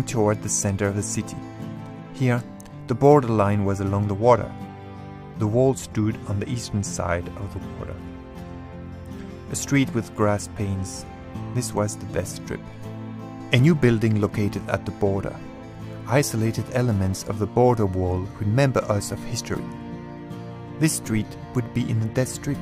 toward the center of the city. Here, the borderline was along the water. The wall stood on the eastern side of the water. A street with grass panes. This was the death strip. A new building located at the border. Isolated elements of the border wall remember us of history. This street would be in the Death Strip.